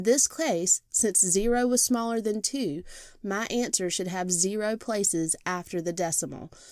this case, since 0 was smaller than 2, my answer should have 0 places after the decimal.